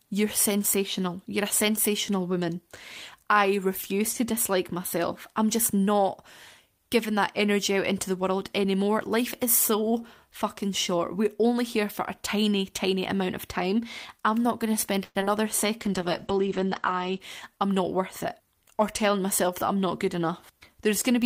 You're sensational. You're a sensational woman. I refuse to dislike myself. I'm just not giving that energy out into the world anymore. Life is so fucking short. We're only here for a tiny, tiny amount of time. I'm not going to spend another second of it believing that I am not worth it or telling myself that I'm not good enough. There's going to be